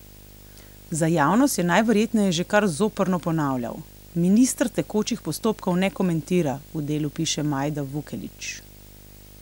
Za javnost je najverjetneje že kar zoprno ponavljal: "Minister tekočih postopkov ne komentira," v Delu piše Majda Vukelić.